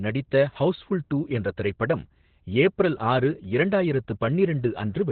நடித்த Housefull two என்ற திரைப்படம், ஏப்ரல் ஆறு, இரண்டாயிரத்து பன்னிரெண்டு அன்று